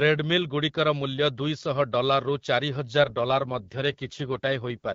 ଟ୍ରେଡ୍‌ମିଲ୍‌ଗୁଡ଼ିକର ମୂଲ୍ୟ ଦୁଇଶହ ଡଲାର୍‌ରୁ ଚାରିହଜାର ଡଲାର୍ ମଧ୍ୟରେ କଛି ଗୋଟାଏ ହୋଇପାରେ